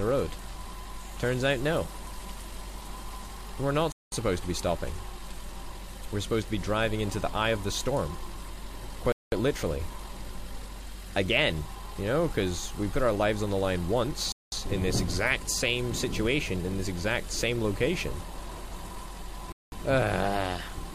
the road. Turns out, no. We're not supposed to be stopping. We're supposed to be driving into the eye of the storm. Quite literally. Again. You know, because we put our lives on the line once in this exact same situation, in this exact same location. Uh,